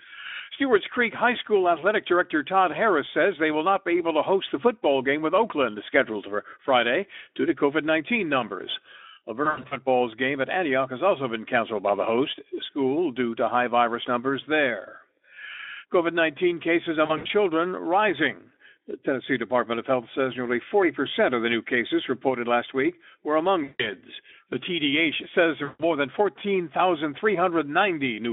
Stewart's Creek High School athletic director Todd Harris says they will not be able to host the football game with Oakland scheduled for Friday due to COVID 19 numbers. La Vergne football's game at Antioch has also been canceled by the host school due to high virus numbers there. COVID 19 cases among children rising. The Tennessee Department of Health says nearly 40% of the new cases reported last week were among kids. The TDH says there more than 14,390 new